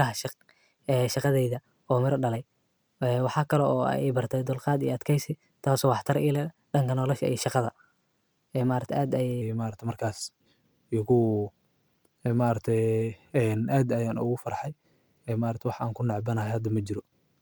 iraha shaq shaqadayda u mirno dhale, waxaa kaloo ay ibartay dulqaadi aad keysi taasoo wakhtar ilaa dhangan oloshahii shaqada imaarta aday imaartu markaas, iyagu imaarte en aday aan ugu farxay imaarta waxaan ku noocbanahay adoo ma jiro.